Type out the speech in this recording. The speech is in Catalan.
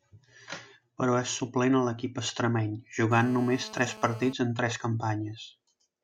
Però, és suplent a l'equip extremeny, jugant només tres partits en tres campanyes.